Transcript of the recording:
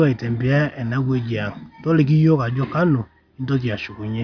aitembea ene wueji ang, toliki yiok ajo kanu intoki ashukunyue